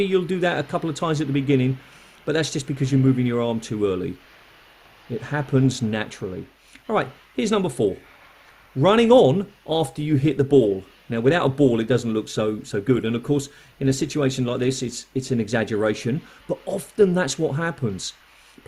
you'll do that a couple of times at the beginning, but that's just because you're moving your arm too early. It happens naturally. All right, here's number four. Running on after you hit the ball. Now, without a ball, it doesn't look so so good. And of course, in a situation like this, it's it's an exaggeration. But often that's what happens.